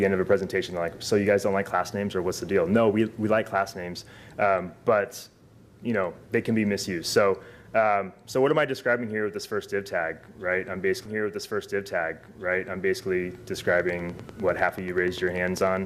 end of a presentation, They're like, so you guys don't like class names or what's the deal? No, we, we like class names, um, but you know, they can be misused. So um, so what am I describing here with this first div tag, right? I'm basically describing what half of you raised your hands on,